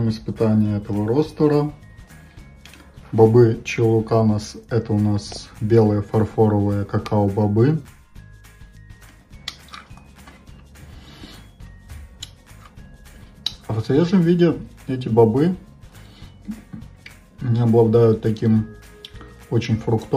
испытание этого ростера. Бобы Челуканас – это у нас белые фарфоровые какао-бобы. в свежем виде эти бобы не обладают таким очень фруктовым